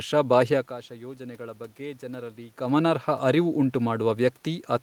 ಬಾಹ್ಯಾಕಾಶ ಯೋಜನೆಗಳ ಬಗ್ಗೆ ಜನರಲ್ಲಿ ಗಮನಾರ್ಹ ಅರಿವು ಉಂಟುಮಾಡುವ ವ್ಯಕ್ತಿ